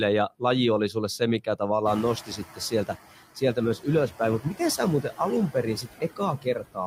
ja laji oli sulle se, mikä tavallaan nosti sitten sieltä, sieltä myös ylöspäin. Mutta miten sä muuten alun perin sitten ekaa kertaa